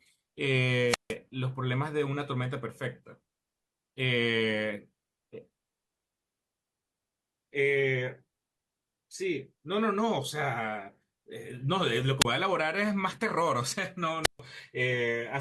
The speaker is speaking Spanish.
eh, los problemas de una tormenta perfecta. Eh, eh, Sí, no, no, no, o sea, eh, no, de- lo que voy a elaborar es más terror, o sea, no, eh,